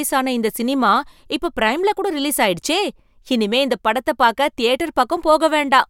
ரிலீஸான இந்த சினிமா இப்ப பிரைம்ல கூட ரிலீஸ் ஆயிடுச்சே! இனிமே இந்த படத்தை பாக்க தியேட்டர் பக்கம் போக வேண்டாம்.